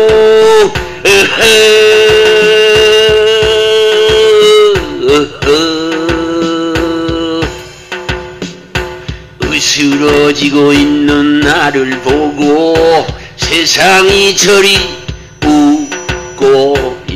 으스러지고 있는 나를 보고 세상이 저리 웃고